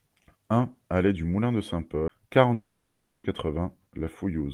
un allée du Moulin de Saint-Paul, quarante-deux quatre-vingts La Fouillouse